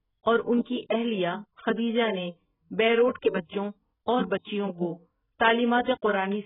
اور اُن کی اہلیہ خدیجہ نے بیروٹ کے بچوں اور بچیوں کو تعلیمات قرآنی